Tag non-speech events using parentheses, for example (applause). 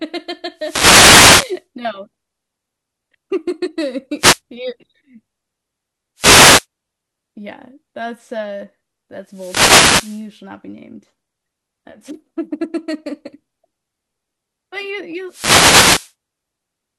(laughs) No. (laughs) You- Yeah, that's uh that's Voldemort. You shall not be named. That's (laughs) But you you